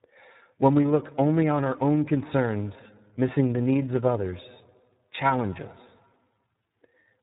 When we look only on our own concerns, missing the needs of others, challenge us.